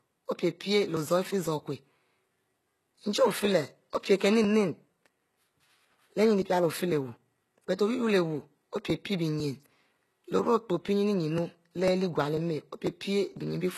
opie pie leh zoro ifie zoroku njie otie le opie kumune leh nnu i picle ofie wu but oyuwrro leh wu pie ari pic innu opie igo leh ema opie-pic bie nyin